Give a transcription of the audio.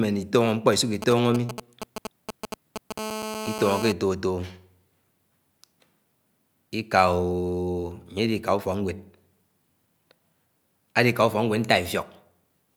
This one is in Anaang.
ni-itọngo mkpọ ìsũkó ìtóñgo mi, ìtõngo ke etok-étók o iƙa ooo’ anye àlikã ùfọknwẽd, àlikã ùfọknwed ntá-ifiók